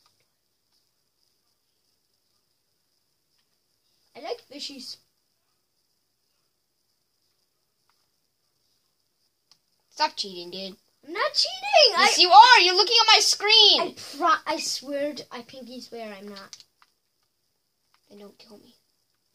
I like fishies. Stop cheating, dude. I'm not cheating. Yes, I, you are. You're looking at my screen. I pro- I swear, I pinky swear I'm not. And don't kill me.